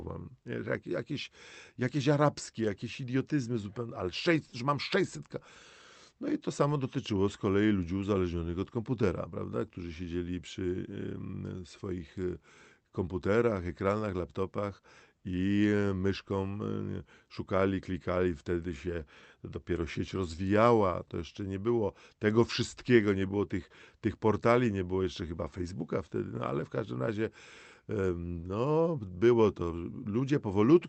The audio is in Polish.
mam. Jak, jakieś, jakieś arabskie, jakieś idiotyzmy zupełnie, ale 600, że mam 600 kanałów. No i to samo dotyczyło z kolei ludzi uzależnionych od komputera, prawda, którzy siedzieli przy swoich e, komputerach, ekranach, laptopach i e, myszką e, szukali, klikali, wtedy się dopiero sieć rozwijała. To jeszcze nie było tego wszystkiego, nie było tych, tych portali, nie było jeszcze chyba Facebooka wtedy, no ale w każdym razie no, było to. Ludzie powolutku